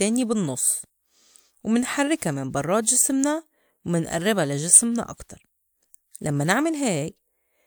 التّانية بالنّص ومنحرّكا من برّات جسمنا ومنئرّبا لا جسمنا أكتر لمّا نعمل هيك